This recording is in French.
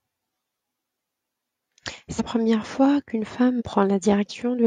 C'est première fois qu'une femme prend la direction de